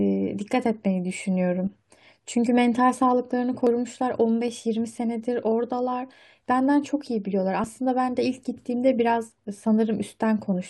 e, dikkat etmeyi düşünüyorum. Çünkü mental sağlıklarını korumuşlar 15-20 senedir oradalar. Benden çok iyi biliyorlar. Aslında ben de ilk gittiğimde biraz sanırım üstten konuştum